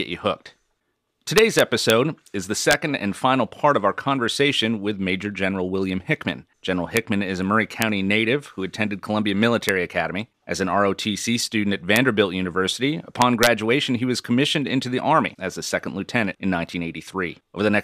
get you hooked. Today's episode is the second and final part of our conversation with Major General William Hickman, General Hickman is a Maury County native who attended Columbia Military Academy. As an ROTC student at Vanderbilt University, upon graduation, he was commissioned into the Army as a second lieutenant in 1983. Over the next